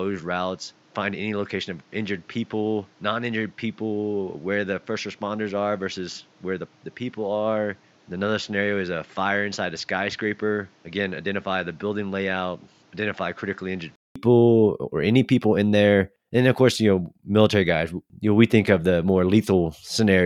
closed routes, find any location of injured people, non injured people, where the first responders are versus where the, the people are. Another scenario is a fire inside a skyscraper. Again, identify the building layout, identify critically injured people or any people in there. And of course, you know, military guys, you know, we think of the more lethal scenarios,